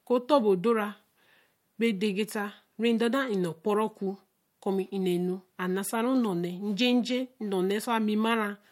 oku ɔtɔ bo do rã ri de geta rii mdanne pɔrɔ oku kɔ mi nnenu ansarũ nnɛ ɔnɛ njenje nnɛ ɔnɛ oso amima rã